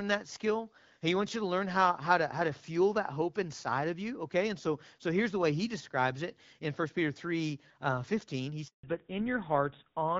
that skill. He wants you to learn how, how, to, how to fuel that hope inside of you, okay? And so, so here's the way he describes it in 1 Peter 3 uh, 15. He says, But in your hearts, honor